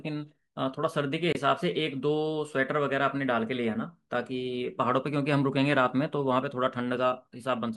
लेकिन आ, थोड़ा सर्दी के हिसाब से एक दो स्वेटर वगैरह अपने डाल के ले आना ताकि पहाड़ों पे क्योंकि हम रुकेंगे रात में तो वहाँ पे थोड़ा ठंड का हिसाब बन